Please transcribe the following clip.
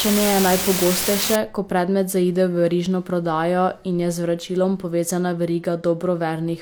je najpogostejše, ko predmet zaide v verižno prodajo in je z vračilom povezana veriga dobrovernih